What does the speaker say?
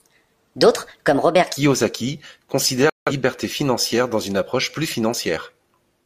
D'autres, comme Robert Kiyosaki, considèrent liberté financière dans une approche plus financière.